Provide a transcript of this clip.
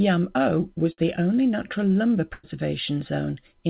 Yam O was the only natural lumber preservation zone